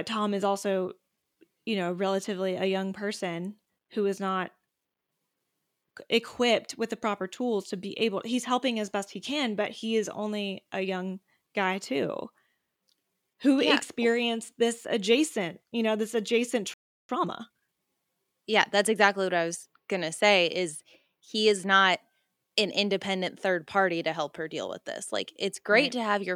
Tom is also, you know, relatively a young person who is not equipped with the proper tools to be able he's helping as best he can but he is only a young guy too who yeah. experienced this adjacent, you know, this adjacent trauma. Yeah, that's exactly what I was going to say is he is not an independent third party to help her deal with this. Like it's great right. to have your